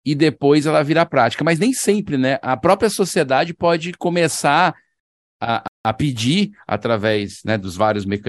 E depois ela vira prática. Mas nem sempre, né? A própria sociedade pode começar a, a pedir, através né, dos vários